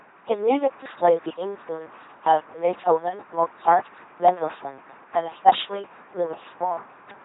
His music displays the influence of Beethoven, Mozart, Mendelssohn and, especially, Louis Spohr.